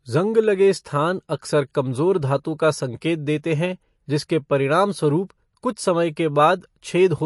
ज़ंग लगे स्थान अक्सर कमज़ोर धातु का संकेत देते हैं, जिसके परिणामस्वरूप कुछ समय के बाद छेद